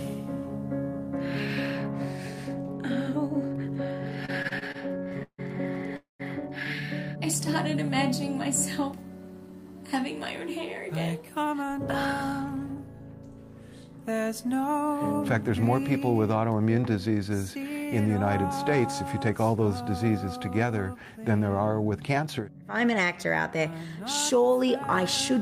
Oh. I started imagining myself having my own hair again. There's no in fact, there's more people with autoimmune diseases in the United States, if you take all those diseases together, than there are with cancer. If I'm an actor out there, surely I should